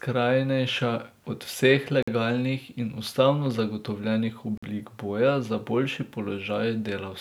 najskrajnejša od vseh legalnih in ustavno zagotovljenih oblik boja za boljši položaj